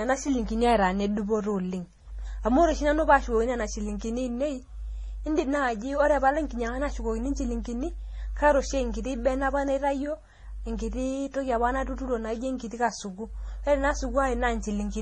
nena shilingini ataa nne dupoto oleng ,amu ore oshi nanu paashukokini nena shilingini ainei ,indim naji ore palo enkinyanga nashukokini inchilingini ,kaata oshi enkiti bene apa naitayio ,enkiti toki apa natuturo naijo enkiti asuku ,ore ina aasuku ai naa inchilingini